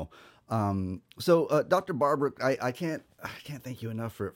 Um, so, uh, Dr. Barbrook, I, I, can't I can't thank you enough for,